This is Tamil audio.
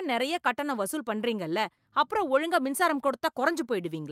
நெறைய கட்டணம் வசூல் பண்றீங்கல அப்புறம் ஒழுங்கா மின்சாரம் கொடுத்தா கொறஞ்சு போயிடுவீங்களா?